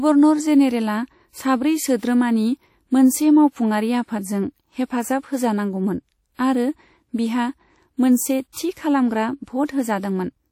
governor जेनेरेला साब्रै सोद्रोमानि मोनसे मावफुङारि आफादजों हेफाजाब होजानांगौमोन आरो बिहा मोनसे थि खालामग्रा भ'त होजादोंमोन